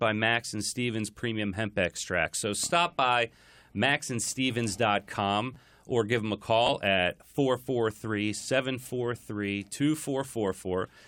by Max and Stevens Premium Hemp Extract. So stop by maxandstevens.com or give them a call at 443 743 2444.